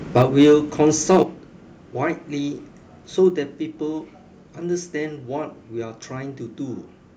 but we'll consult widely so that people understand what we're trying to do